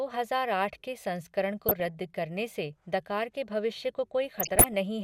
हजार आठ के संस्करण को रद्द करने से दकार के भविष्य को कोई खतरा नहीं